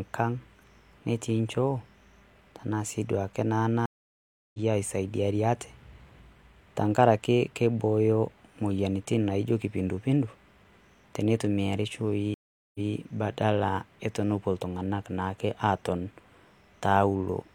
Engang' netii inchoo tenaa sii duake ena aisadiare ate tengaraki keiboyio imoyiaritin naijio kipindupindu teneitumiari inchoii badala otenepuo iltung'anak naake aaton teuluo